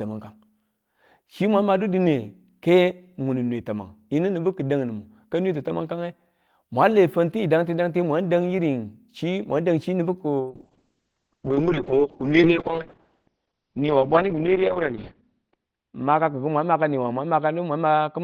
tamang kangu, chi mwang madu dine ke munin nwe tamang yinu nibu ki da̱n nimun ka nweti tamankange mwang le fantiyu dangiti dangiti mwang dang irin chi mwang dang chi nibu ki mure ka ki nwe riyekonge ni wa bwane kine riye wureniye makakiku mwang maka niwang mwan makakinu mwang nikin